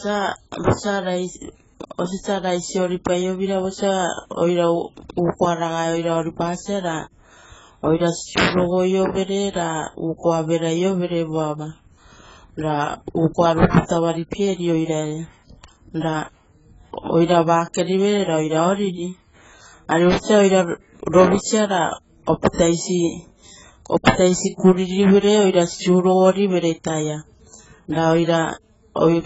Vosa araisi ori paio veira. Osa ukoa raga ia oira orisia sisiu rogo io vere, ra ukoa vera rogo io vere, ra ukoa rutu tava ripieri. Ra oira vake rivere ra oira oriri. Ari vosa oira rovisia, ra opita isi kuriri vere, oira sisiu rogo rivere,